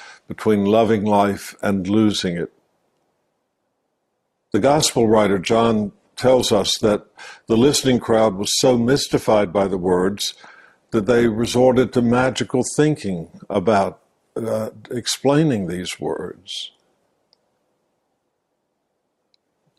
between loving life and losing it. The gospel writer John tells us that the listening crowd was so mystified by the words that they resorted to magical thinking about uh, explaining these words.